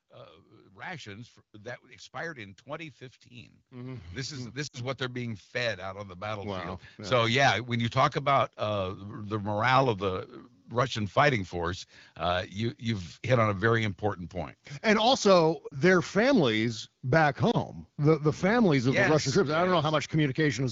uh, rations for, that expired in 2015. Mm-hmm. This is mm-hmm. this what they're being fed out on the battlefield. Wow. Yeah. So yeah, when you talk about uh, the morale of the Russian fighting force, uh, you you've hit on a very important point. And also their families back home, the the families of yes, the Russian troops. Yes. I don't know how much communication is